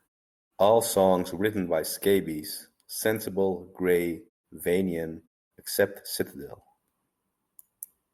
All songs written by Scabies, Sensible, Gray, Vanian, except "Citadel".